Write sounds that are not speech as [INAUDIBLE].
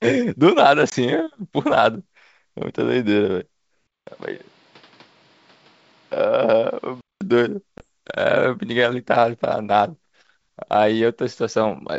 [LAUGHS] do nada assim, por nada. É muita doideira, velho. Mas, ah, o bicho doido. Ah, ninguém ali tava pra nada. Aí outra situação,